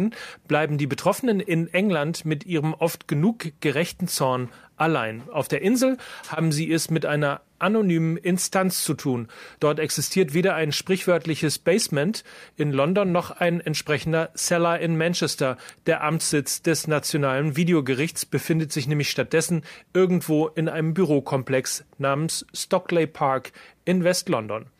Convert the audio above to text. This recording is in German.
bleiben die Betroffenen in England mit ihrem oft genug gerechten Zorn allein. Auf der Insel haben sie es mit einer anonymen Instanz zu tun. Dort existiert weder ein sprichwörtliches Basement in London noch ein entsprechender Cellar in Manchester. Der Amtssitz des Nationalen Videogerichts befindet sich nämlich stattdessen irgendwo in einem Bürokomplex namens Stockley Park in West-London.